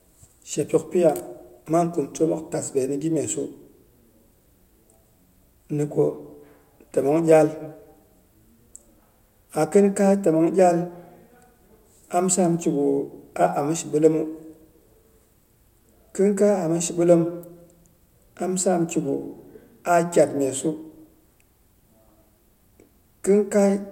shepyok piya mang kum twomok tasbei ni gimyesu niko təmong iyal. a kin kai təmong iyal am sam kigu a'ami shibilemu, kin kai ani shibilem, am saam kigu ah kyat myesu, kin kai